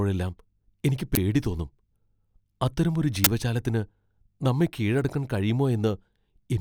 കാണുമ്പോഴെല്ലാം എനിക്ക് പേടി തോന്നും. അത്തരമൊരു ജീവജാലത്തിന് നമ്മെ കീഴടക്കാൻ കഴിയുമോ എന്ന്